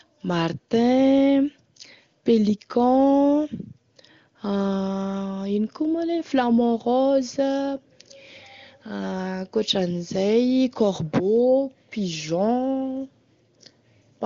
martin, pélican, a ino koa moa izy igny, flamant rose, ankoatran'izay corbeau, pigeon,